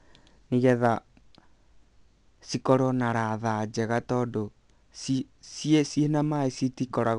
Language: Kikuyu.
nĩgetha cikorwo na ratha njega tondũ ciĩ na maaĩ citikorawo